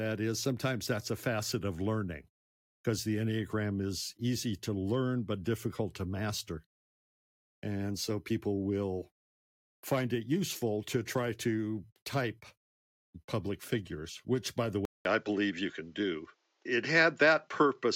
that is sometimes that's a facet of learning because the Enneagram is easy to learn but difficult to master. And so people will find it useful to try to type public figures, which, by the way, I believe you can do. It had that purpose